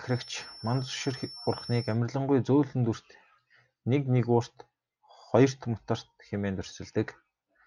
захирагч Манзушир бурхныг "амарлингуй зөөлөн дүрт, нэг нигуурт, хоёрт мутарт" хэмээн дүрсэлдэг.